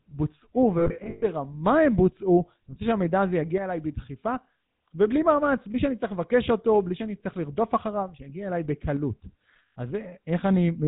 בוצעו ובאיזה רמה הם בוצעו, אני רוצה שהמידע הזה יגיע אליי בדחיפה ובלי מאמץ, בלי שאני צריך לבקש אותו, בלי שאני צריך לרדוף אחריו, שיגיע אליי בקלות. אז אה, איך אני